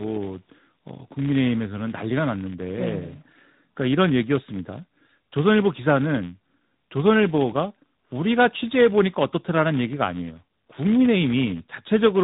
뭐 어, 국민의힘에서는 난리가 났는데, 네. 그러니까 이런 얘기였습니다. 조선일보 기사는 조선일보가 우리가 취재해 보니까 어떻더라는 얘기가 아니에요. 국민의힘이 자체적으로